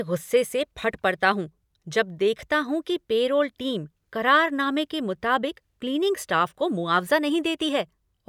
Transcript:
गुस्से से फट पड़ता हूँ जब देखता हूँ कि पैरोल टीम, करारनामे के मुताबिक, क्लीनिंग स्टाफ को मुआवजा नहीं देती है